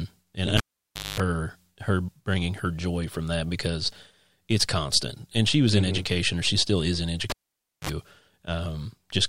and mm-hmm. her her bringing her joy from that because it's constant. And she was in mm-hmm. education or she still is in education you. Um, just